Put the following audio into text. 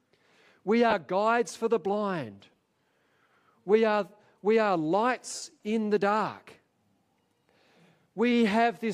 We are guides for the blind. We are, we are lights in the dark. We have this